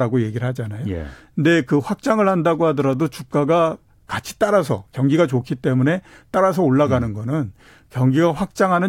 얘기를 하잖아요. 예. 근데 그 확장을 한다고 하더라도 주가가 같이 따라서 경기가 좋기 때문에 따라서 올라가는 음. 거는 경기가 확장하는